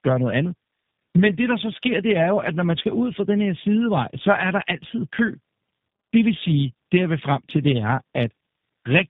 gøre noget andet. Men det, der så sker, det er jo, at når man skal ud fra den her sidevej, så er der altid kø. Det vil sige, det jeg vil frem til, det er, at